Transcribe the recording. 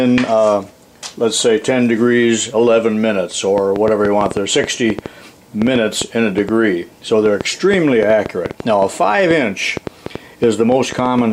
uh, let's say 10 degrees 11 minutes or whatever you want There are 60 minutes in a degree. So they're extremely accurate. Now a 5 inch is the most common